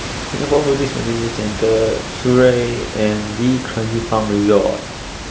Singapore Buddhist Meditation Centre Surrey and D'Kranji Farm Resort